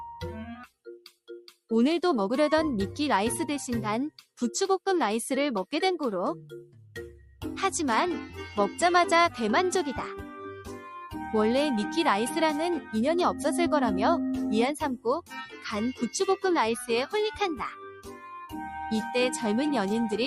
오늘도 먹으려던 미끼 라이스 대신 간 부추볶음 라이스를 먹게 된 고로. 하지만 먹자마자 대만족이다. 원래 미끼 라이스랑은 인연이 없었을 거라며 미안 삼고 간 부추볶음 라이스에 홀릭한다. 이때 젊은 연인들이